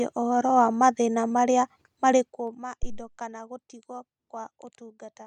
ũhoro wa mathĩna marĩa marĩ kuo ma indo kana gũtigwo kwa ũtungata.